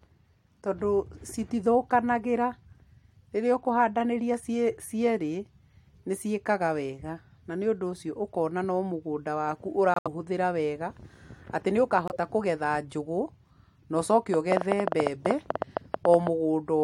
Tondũ citithũkanagĩra rĩrĩa ũkũhandanĩra ciĩ cierĩ nĩciĩkaga wega, na nĩ ũndũ ũcio ũkona no mũgũnda waku ũraũhũthĩra wega atĩ nĩũkahota kũgetha njũgũ na ũcoke ũgethe mbembe o mũgũnda